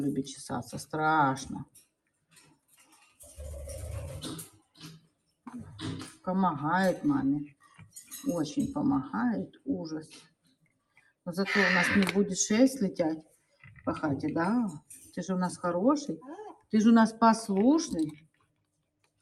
любит чесаться, страшно. Помогает маме. Очень помогает, ужас. Но зато у нас не будет шесть летять по хате, да? Ты же у нас хороший, ты же у нас послушный.